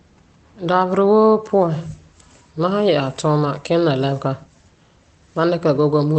Dabeserɛ woo puan ma san yɛ'ɛsa tuuma kinɛ la lɛbega, ma ni dikɛ la gogo mune